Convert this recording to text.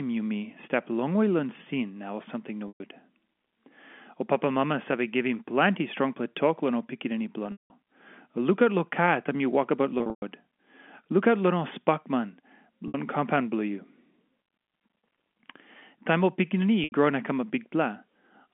blahaupim step long way learn sin, now or something no good. O papa mama save giving plenty strong pletok pick it any blono. Look at loka tam you walk about lo road. Look at lun o spakman, lun compound blue you. Time o pikini grown up come a big bla.